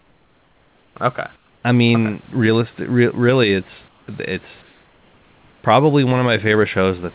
Okay. I mean, okay. realistic. Re- really, it's it's probably one of my favorite shows that's